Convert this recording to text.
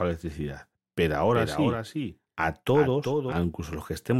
la electricidad, pero ahora sí a todos, a incluso los que estemos